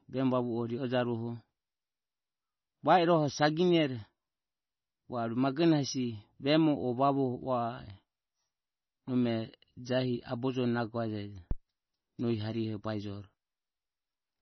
vemu vavu o ri o jaruoho ma saginero va o arue magona hesi vemu vavue ua a e nome jahi abojoho naguajejo nohi harihoho baejoro